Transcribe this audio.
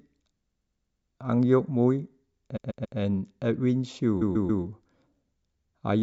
Ang Yoke Mooi and Edwin Siew are